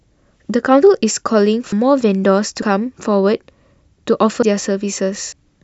the council is calling for more vendors to come forward to offer their services